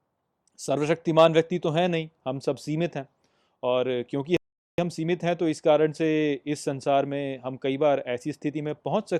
सर्वशक्तिमान व्यक्ति तो है नहीं हम सब सीमित हैं और क्योंकि हम सीमित हैं तो इस कारण से इस संसार में हम कई बार ऐसी स्थिति में पहुंच